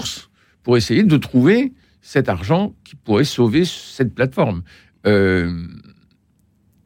course pour essayer de trouver cet argent qui pourrait sauver cette plateforme. Euh,